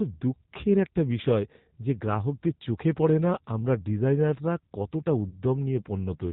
খুব দুঃখের একটা বিষয় যে গ্রাহকদের চোখে পড়ে না আমরা ডিজাইনাররা কতটা উদ্যম নিয়ে পণ্য